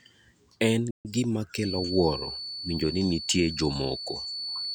en gima kelo wuoro winjo ni nitie jomoko